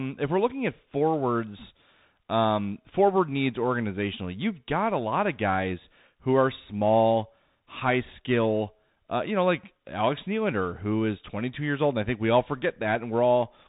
if we're looking at forwards um, forward needs organizationally. You've got a lot of guys who are small, high skill. Uh, you know, like Alex Nylander, who is 22 years old, and I think we all forget that, and we're all